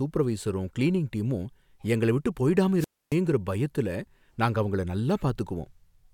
சூப்பர்வைசரும், cleaning டீமும் எங்கள விட்டு போயிடாம இருக்கணுமேங்கற பயத்துலயே நாங்க அவங்கள நல்லா பாத்துக்குவோம்.